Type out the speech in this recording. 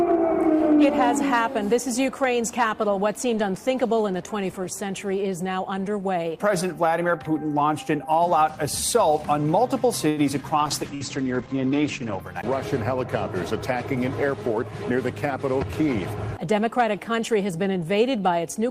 What's happened? This is Ukraine's capital. What seemed unthinkable in the 21st century is now underway. President Vladimir Putin launched an all out assault on multiple cities across the Eastern European nation overnight. Russian helicopters attacking an airport near the capital, Kiev. A democratic country has been invaded by its